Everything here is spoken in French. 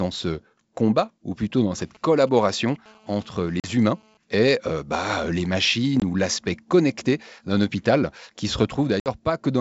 dans ce combat, ou plutôt dans cette collaboration entre les humains et euh, bah, les machines ou l'aspect connecté d'un hôpital qui se retrouve d'ailleurs pas que dans